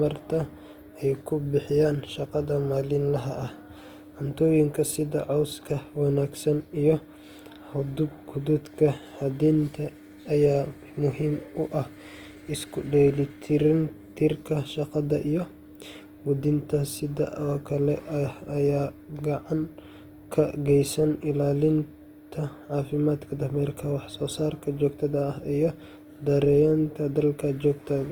tamarta ay ku bixiyaan shaqada maalinlaha ah. Cuntooyinka sida cawska wanaagsan iyo hadhuudhka xadidan ayaa muhiim u ah. Isku dheelitirka shaqada iyo quudinta sidan oo kale ah ayaa gacan ka geysanaya ilaalinta caafimaadka dameerka, wax-soo-saar joogto ah, iyo yareynta daalka joogtada.